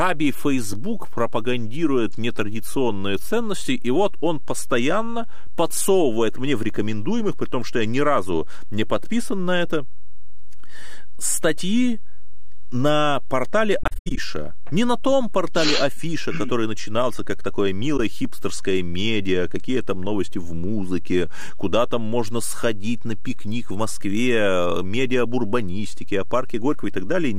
жабий Facebook пропагандирует нетрадиционные ценности, и вот он постоянно подсовывает мне в рекомендуемых, при том, что я ни разу не подписан на это, статьи, на портале Афиша. Не на том портале Афиша, который начинался как такое милое хипстерское медиа, какие там новости в музыке, куда там можно сходить на пикник в Москве, медиа об урбанистике, о парке Горького и так далее.